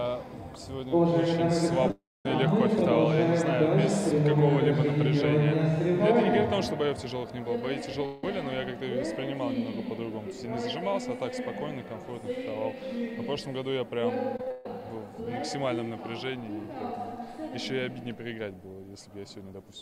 сегодня очень свободно и легко фехтовал, я не знаю, без какого-либо напряжения. это не говорит о том, что боев тяжелых не было. Бои тяжелые были, но я как-то воспринимал немного по-другому. То есть я не зажимался, а так спокойно, комфортно фехтовал. в прошлом году я прям максимальном напряжении. Еще и обиднее проиграть было, если бы я сегодня, допустим,